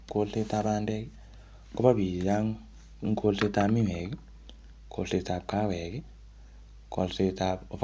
kolsetab pandek kopa biik chechang kolsetab miwek kolsetab